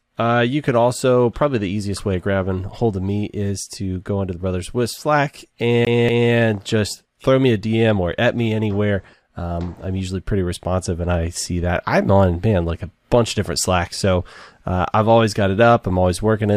uh, you could also probably the easiest way of grabbing hold of me is to go into the brothers WISP Slack and just throw me a DM or at me anywhere. Um, I'm usually pretty responsive, and I see that I'm on man like a bunch of different Slack, so uh, I've always got it up. I'm always working